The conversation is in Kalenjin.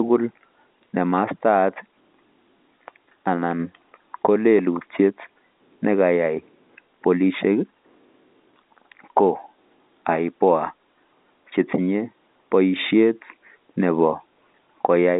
tugul ne mastaat anan ko lelutiet nekayai polisiek ko [IPOA] che tinyei boisiet nebo koyai